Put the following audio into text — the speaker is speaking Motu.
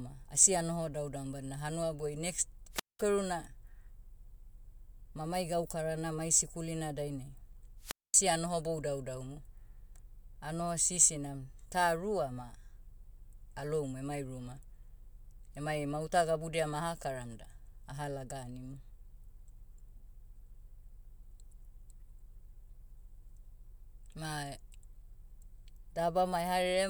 Asi anoho daudaum badina hanuaboi next- kerukeru na, ma mai gaukarana mai sikulina dainai, anohobou daudaumu. Anoho sisinam, ta rua ma, aloum emai ruma. Emai mauta gabudia ma ahakaram da, aha laga animu. Ma, daba ma eha rerem